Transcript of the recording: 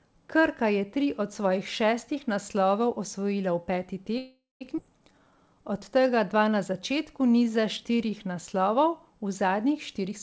Krka je tri od svojih šestih naslovov osvojila v peti tekmi, od tega dva na začetku niza štirih naslovov v zadnjih štirih